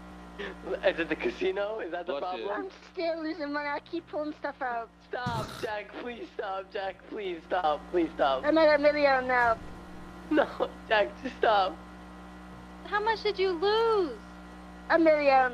Is it the casino? Is that the problem? It? I'm still losing money. I keep pulling stuff out. Stop, Jack. Please stop, Jack. Please stop. Please stop. I'm at a million now. No, Jack, just stop. How much did you lose? A million.